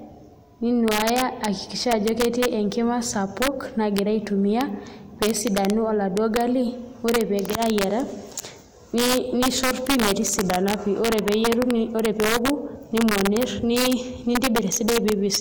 ninuaaya aiakikisha ajo ketii enkima sapuk egira aitumia pee esidanu oladuo gali ore pee egira ayiara nishorr pii metisidana ore pee eoku nimonirr nintobirr esidai nipising'.